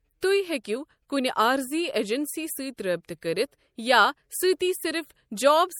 توہۍ ہیٚکِو کنہِ عارضی اجنسی سۭتۍ رٲبِطہٕ كٔرِتھ یا سٕتی صِرف جوب